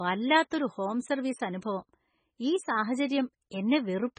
വല്ലാത്തൊരു home service അനുഭവം! ഈ സാഹചര്യം എന്നെ വെറുപ്പിച്ചു